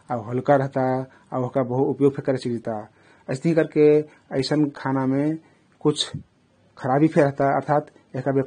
आउ हल्का रहता आउ ओहका बहु उपयोग फे करे सिकजिता । अइस्तहिं करके अइसन खानामे कुछ खराबी फे रहता अर्थात यहका